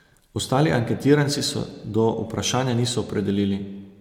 Ostali anketiranci se do vprašanja niso opredelili.